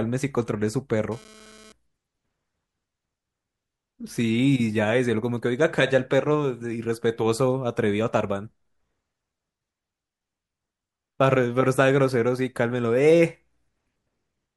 cálmese y controle su perro. Sí, y ya decirlo como que, oiga, calla el perro irrespetuoso, atrevido, Tarban. Parre- Pero está de grosero, sí, cálmelo. Eh,